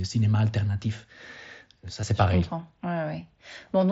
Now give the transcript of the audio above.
cinémas alternatifs. Ça, c'est pareil. Bon, donc